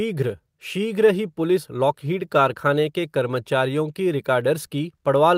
शीघ्र, शीघ्र ही पुलिस, लॉकहीड कारखाने के कर्मचारियों की रिकाडर्स की, पड़वाल